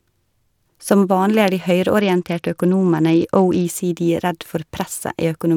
Som vanlig er de høyreorienterte økonomene i OECD redd for «presset» i